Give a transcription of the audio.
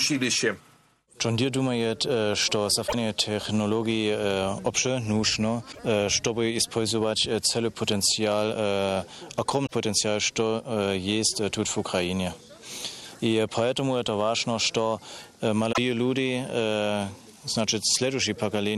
училище. Джондир думает, э, что современные технологии вообще э, нужны, э, чтобы использовать целый потенциал, огромный потенциал, что есть тут в Украине. И поэтому это важно, что молодые люди значит, следующее поколение